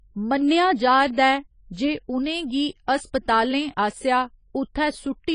मन्नेआ जा'रदा ऐ जे उ'नें गी अस्पतालें आसेआ उत्थै सुट्टी